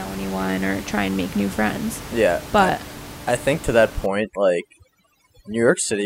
know anyone or try and make new friends. Yeah. But I, I think to that point, like New York City